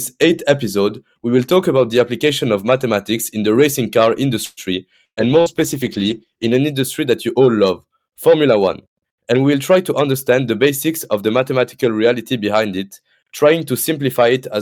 eighth episode, we will talk about the application of mathematics in the racing car industry, and more specifically, in an industry that you all love, Formula One. And we'll try to understand the basics of the mathematical reality behind it, trying to simplify it as